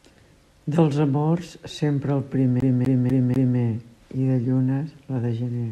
Dels amors, sempre el primer, i de llunes, la de gener.